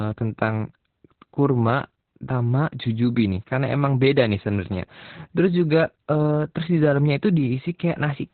tentang kurma sama jujubi nih karena emang beda nih sebenarnya terus juga uh, terus di dalamnya itu diisi kayak nasi